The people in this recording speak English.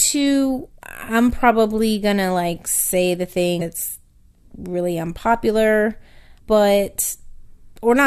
too, I'm probably gonna like say the thing that's really unpopular, but or not